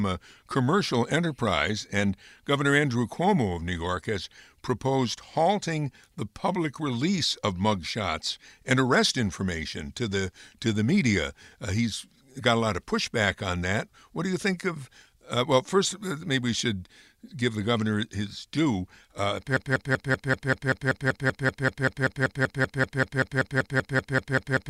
a commercial enterprise, and Governor Andrew Cuomo of New York has proposed halting the public release of mugshots and arrest information to the to the media. Uh, he's got a lot of pushback on that. What do you think of? Uh, well, first, uh, maybe we should give the governor his due. Uh, apparently, selling